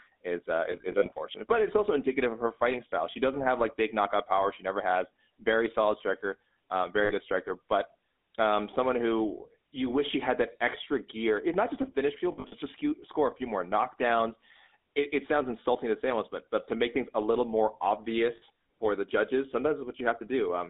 is, uh, is is unfortunate. But it's also indicative of her fighting style. She doesn't have like big knockout power. She never has. Very solid striker, uh, very good striker, but um, someone who you wish he had that extra gear, if not just to finish people, but just to score a few more knockdowns. It, it sounds insulting to say almost, but but to make things a little more obvious for the judges, sometimes it's what you have to do.